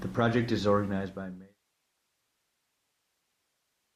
project is organized by Mayor Patti Watkins and the City Board of